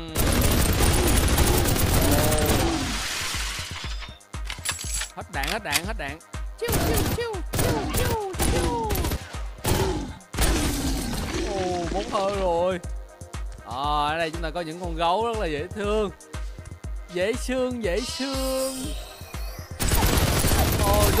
Hết đạn, hết đạn, hết đạn Chiu, chiu, chiu, chiu, chiu, chiu. Ồ, bốn hơn rồi. À, ở đây chúng ta có những con gấu rất là dễ thương. Dễ xương dễ xương. Ôi,